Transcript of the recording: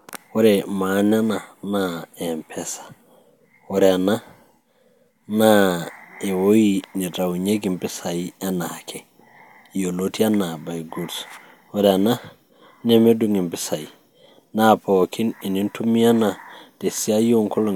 ore maana ena naa mpesa ore ena naa ewoi nitaunyieki impisai enaake yioloti enaa buy goods ore ena nemedung impisai naa pookin enintumia ena tesiai onkolong'i